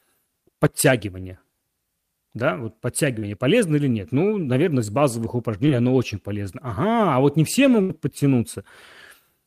подтягивание? Да, вот подтягивание полезно или нет? Ну, наверное, с базовых упражнений оно очень полезно. Ага, а вот не все могут подтянуться.